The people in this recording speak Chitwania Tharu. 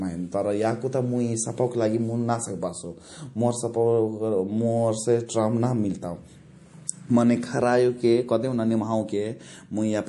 सकबही। तर याको त मुइ सपवाक लागि मुइ नाही सकबसु । मोर सपवा मोर से ट्रम नाही मिलतउ । मने खरायोके कदेहु न नेमहावाके मुइ यापन